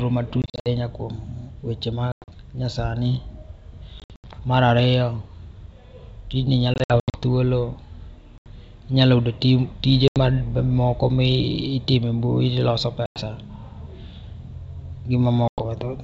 matut ahinya kuom weche manyasani. Mar ariyo tijni nyalo yao ni thuolo inyalo yudo tije mamoko mitimo e mbui to iloso pesa gi mamoko